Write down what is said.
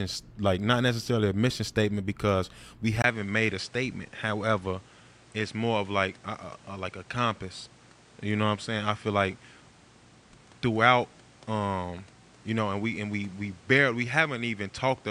like not necessarily a mission statement because we haven't made a statement. However, it's more of like a, a, like a compass. You know what I'm saying? I feel like throughout, um, you know, and we and we we barely we haven't even talked